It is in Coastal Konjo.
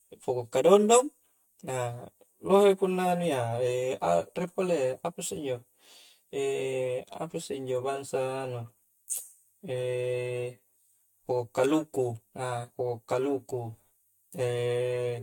pokok kadondong, lohe punna anu ia, apa riek pole apasse injo apasse injo bangsa anu, pokok kaluku a-pokok kaluku